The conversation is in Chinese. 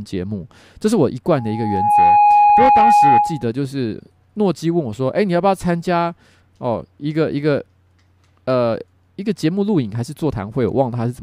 节目，这是我一贯的一个原则。不过当时我记得就是诺基问我说：“哎，你要不要参加？”哦，一个一个，呃。一个节目录影还是座谈会，我忘了他是怎